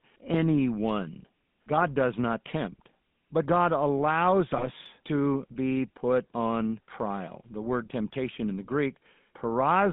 anyone. God does not tempt, but God allows us to be put on trial. The word temptation in the Greek,